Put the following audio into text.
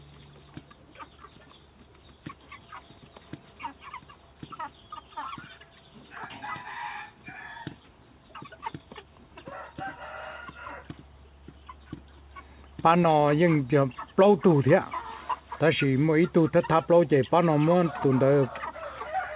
bà nó nhưng cho lâu tù thế ta chỉ mỗi tù ta tháp lâu chạy bà nó muốn tụi đời